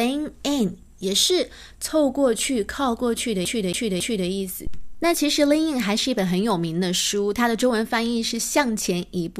lean in 也是凑过去、靠过去的意思。那其实《Lean》还是一本很有名的书，它的中文翻译是“向前一步